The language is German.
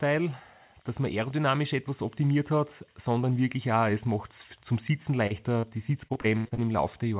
Vorteil, dass man aerodynamisch etwas optimiert hat, sondern wirklich auch, es macht es zum Sitzen leichter. Die Sitzprobleme sind im Laufe der